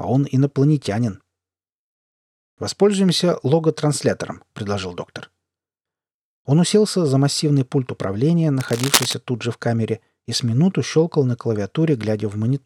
а он инопланетянин». «Воспользуемся логотранслятором», — предложил доктор. Он уселся за массивный пульт управления, находившийся тут же в камере, и с минуту щелкал на клавиатуре, глядя в монитор,